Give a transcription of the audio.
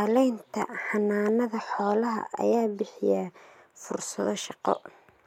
Shaqaalaynta Xannaanada xoolaha ayaa bixiya fursado shaqo.